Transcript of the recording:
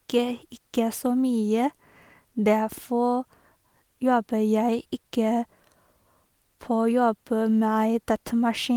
liker ikke så mye, derfor jobber jeg ikke på jobber med datamaskin